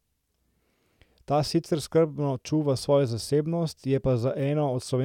Ta sicer skrbno čuva svojo zasebnost, je pa za eno od